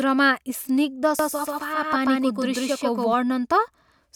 स्निग्ध सफा पानीको दृश्यको वर्णन त